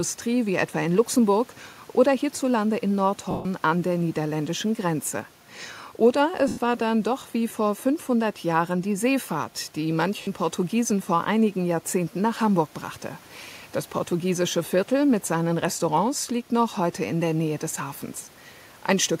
Industrie, wie etwa in Luxemburg oder hierzulande in Nordhorn an der niederländischen Grenze. Oder es war dann doch wie vor 500 Jahren die Seefahrt, die manchen Portugiesen vor einigen Jahrzehnten nach Hamburg brachte. Das portugiesische Viertel mit seinen Restaurants liegt noch heute in der Nähe des Hafens. Ein Stück